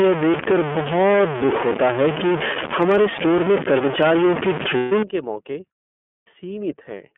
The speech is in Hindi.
यह देख कर बहुत दुख होता है कि हमारे स्टोर में कर्मचारियों की ट्रेनिंग के मौके सीमित हैं।